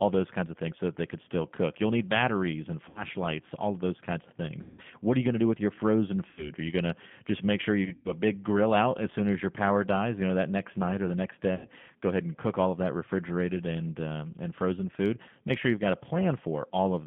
all those kinds of things so that they could still cook. You'll need batteries and flashlights, all of those kinds of things. What are you going to do with your frozen food? Are you going to just make sure you do a big grill out as soon as your power dies, you know, that next night or the next day? Go ahead and cook cook all of that refrigerated and um, and frozen food. Make sure you've got a plan for all of